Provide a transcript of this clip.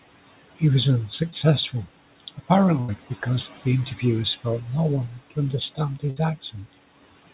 He was unsuccessful, apparently because the interviewers felt no-one would understand his accent.